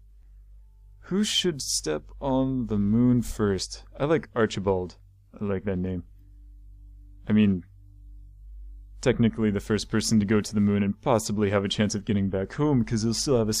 Who should step on the moon first? I like Archibald. I like that name. I mean, technically the first person to go to the moon and possibly have a chance of getting back home because he'll still have a